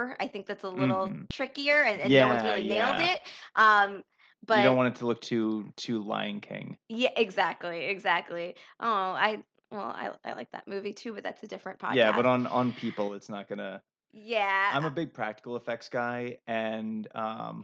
I think that's a little mm-hmm. trickier, and, and yeah, no one's really nailed yeah. it. Um, but you don't want it to look too too Lion King. Yeah, exactly, exactly. Oh, I well, I I like that movie too, but that's a different podcast. Yeah, but on on people, it's not gonna. Yeah, I'm a big practical effects guy, and um,